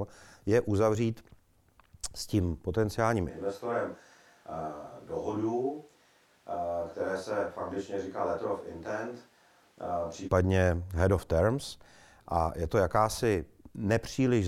je uzavřít s tím potenciálním investorem eh, dohodu, eh, které se v angličtině říká letter of intent, eh, případně head of terms. A je to jakási nepříliš